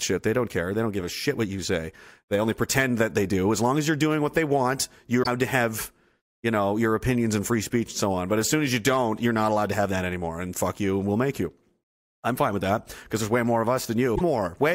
shit. They don't care. They don't give a shit what you say. They only pretend that they do. As long as you're doing what they want, you're allowed to have, you know, your opinions and free speech and so on. But as soon as you don't, you're not allowed to have that anymore. And fuck you, and we'll make you. I'm fine with that because there's way more of us than you. more.